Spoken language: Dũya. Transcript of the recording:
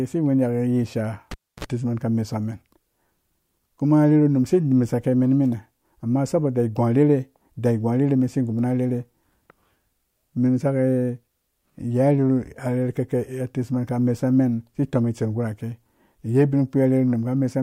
shiya ni nyaki yi sha atesmen ka mesumen kuma a rherhe unun saki yie arherhe ka atesmen isa mesa men isi too men tser gureka yei ubinkpi arherhu unum ka mesamen